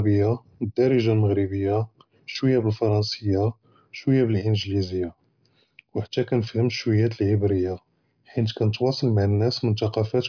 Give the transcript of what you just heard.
בְּדַרְג'ה מַרַאקְשִיָה שְווַיַّا בְּאַלְפְרַנְסִי שְווַיַّا בְּאַלְאַנְגְּלִיזִי וְחַתִּּי כַּנְפְהַם שְווַיַّا דִּאַלְעִבְרִית חִיַת קַתְוַאסַל מַעַ נָאס מִן תַּקָּפוּת